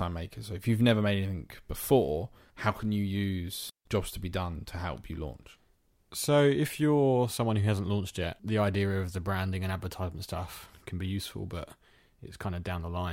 time makers? So if you've never made anything before, how can you use jobs to be done to help you launch? So if you're someone who hasn't launched yet, the idea of the branding and advertisement stuff can be useful, but it's kind of down the line.